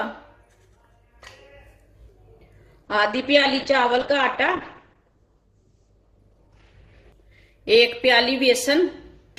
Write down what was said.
आधी प्याली चावल का आटा एक प्याली बेसन